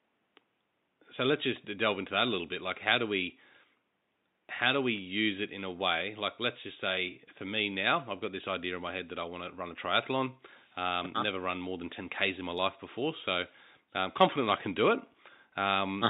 So let's just delve into that a little bit. Like, how do we? how do we use it in a way like let's just say for me now i've got this idea in my head that i want to run a triathlon um, uh-huh. Never run more than 10 Ks in my life before, so I'm um, confident I can do it. Um,